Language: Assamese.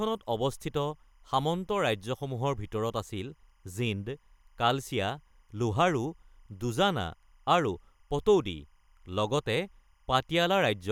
অৱস্থিত সামন্ত ৰাজ্যসমূহৰ ভিতৰত আছিল জিন্দ, কালচিয়া, লোহাৰু, দুজানা আৰু পতৌদি, লগতে পাটিয়ালা ৰাজ্যৰ